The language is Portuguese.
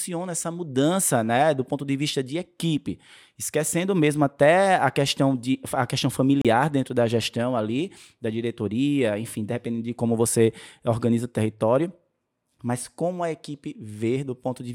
funciona essa mudança, né, do ponto de vista de equipe, esquecendo mesmo até a questão de a questão familiar dentro da gestão ali, da diretoria, enfim, dependendo de como você organiza o território, mas como a equipe vê do ponto de